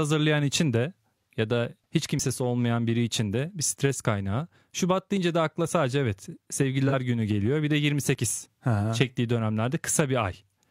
hazırlayan için de ya da hiç kimsesi olmayan biri için de bir stres kaynağı. Şubat deyince de akla sadece evet sevgililer günü geliyor. Bir de 28 ha. çektiği dönemlerde kısa bir ay.